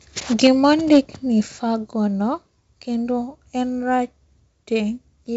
Gima ondikni Fagono, kendo en rateng gi